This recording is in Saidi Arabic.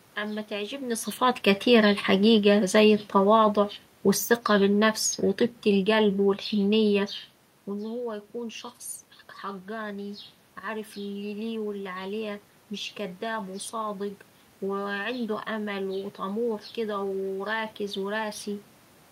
أما تعجبني صفات كتيرة الحقيقة زي التواضع والثقة بالنفس وطيبة القلب والحنية وإن هوه يكون شخص ح حقاني عارف اللي ليه واللي عليه، مش كداب وصادق وعنده أمل وطموح كدا وراكز وراسي.